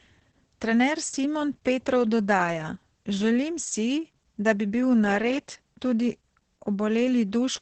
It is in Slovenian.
Trener Simon Petrov dodaja: "Želim si, da bi bil nared tudi oboleli Duško